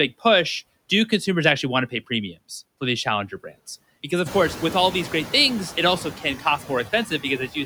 big push, do consumers actually want to pay premiums for these challenger brands? Because, of course, with all these great things, it also can cost more expensive because, as you